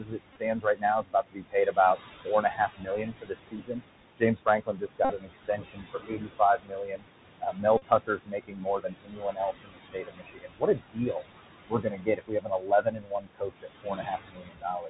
it stands right now, is about to be paid about four and a half million for this season. James Franklin just got an extension for 85 million. Uh, Mel Tucker's making more than anyone else in the state of Michigan. What a deal we're going to get if we have an 11 and one coach at four and a half million dollars.